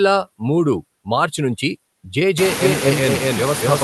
మూడు మార్చి నుంచి J J M A N వ్యవస్థాపక